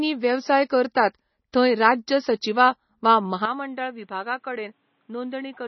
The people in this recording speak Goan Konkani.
वेवसाय करतात थंय राज्य सचीवा वा म्हामंडळ विभागा कडेन नोंदणी